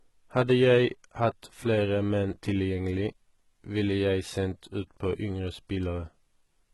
Hadde jeg hatt flere menn tilgjengelig, ville jeg sendt utpå yngre spillere.